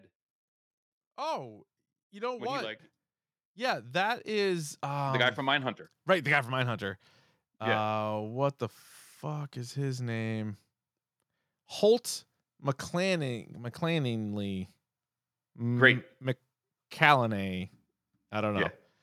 Oh, you know when what? He, like Yeah, that is um, the guy um, from Mindhunter. Right, the guy from Mindhunter. Yeah. Uh what the fuck is his name? Holt McClanning McClanningly. Great. McCallany. I don't know. Yeah.